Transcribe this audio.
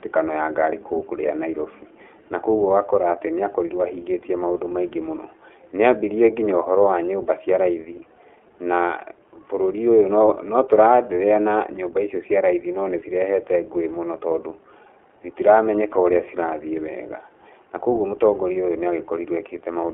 mĩhatĩkano ya ngari kũrĩa Nairobi. Na koguo ũgakora atĩ nĩakorirwo ahingĩtie maũndũ maingĩ mũno. Nĩ ambirie nginya ũhoro wa nyũmba cia raithi. Na bũrũri ũyũ no tũre-endelea na nyũmba icio cia raithi no nĩ cirehete ngũĩ mũno tondũ itiramenyeka ũrĩa cirathiĩ wega. Koguo mũtongoria ũyũ nĩ agĩkorirwo ekĩte maũndũ